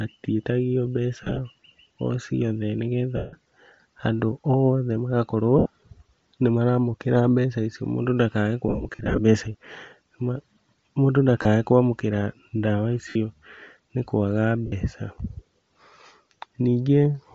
matiĩtagio mbeca o ciothe nĩgetha andũ oothe magakorwo nĩmaramũkĩra mbeca icio mũndũ ndakage kwamũkĩra mbeca icio, mũndũ ndakage kwamũkĩra ndawa icio nĩ kwaga mbeca. Ningĩ